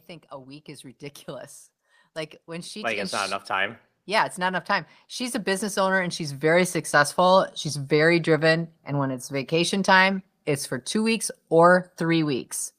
think a week is ridiculous. Like when she like it's not she, enough time. Yeah, it's not enough time. She's a business owner and she's very successful. She's very driven. And when it's vacation time, it's for two weeks or three weeks,